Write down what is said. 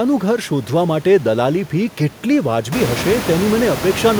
ઘર શોધવા માટે દલાલી ફી કેટલી વાજબી હશે, તેની મને અપેક્ષા